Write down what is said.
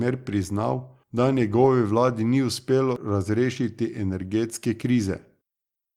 primer priznal, da njegovi vladi ni uspelo razrešiti energetske krize.